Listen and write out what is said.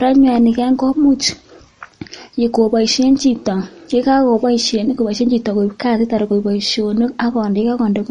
yekakoboisien chito koib kasit ih